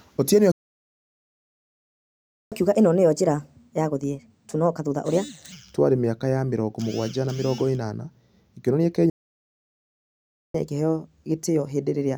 Otieno akĩuga ĩno nĩo njĩra ya gũthie tũnoke thutha ũrĩa twarĩ mĩaka ya mĩrongo mũgwaja na mĩrongo ĩnana . Ĩkĩonania kenya ĩkĩheo gĩteo ihinda rĩrĩa